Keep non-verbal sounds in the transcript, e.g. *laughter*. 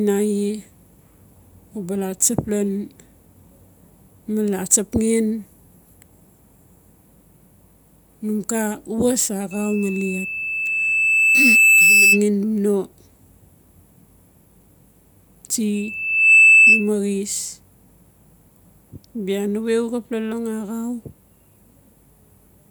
sinaiie. U ba laa tsap lan uba latsap ngen num ka was axau ngali *hesitation* manglen num no tsie num masix. Bia nawe u xap lolong axau